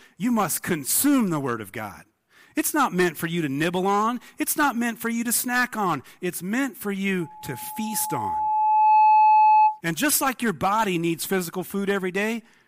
you must consume the Word of God. It's not meant for you to nibble on, it's not meant for you to snack on, it's meant for you to feast on. And just like your body needs physical food every day,